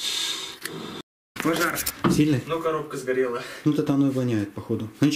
Пожар. Сильный? Ну, коробка сгорела. Ну, тогда оно и воняет, походу. Ну,